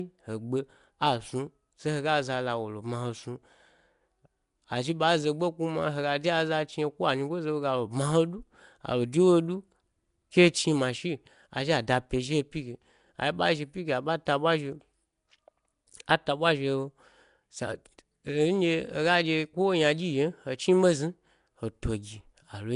he gbe, a snun, se hega eza la wo lo bma he snu, ha, azhi ba zo gbe kuma hega do aza chni ko anyigo za gab ma he du, ale dewosu ko he chni mashi azhi a da pye zhi he pyi ge, azhi ba zhi’ pyi ge aba taba zhi’o-ata’ ɓwo zhi’o sa adde hegi ɗye ko ynaɗyi yen, he chniɓe zni he to gi alo